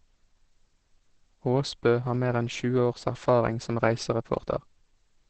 Aasbø har mer enn 20 års erfaring som reisereporter.